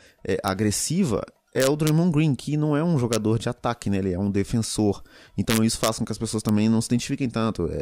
é, agressiva, é o Draymond Green, que não é um jogador de ataque, né? Ele é um defensor. Então isso faz com que as pessoas também não se identifiquem tanto.